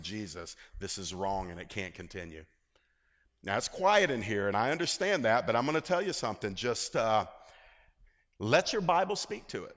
Jesus, this is wrong and it can't continue. Now, it's quiet in here, and I understand that, but I'm going to tell you something. Just uh, let your Bible speak to it.